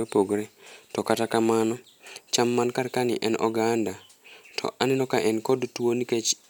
opogore to kata kamano cham man kar ka ni oganda ,to aneno ka en gi tuo nikech